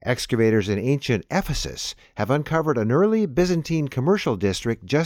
Excavators in ancient Ephesus have uncovered an early Byzantine commercial district just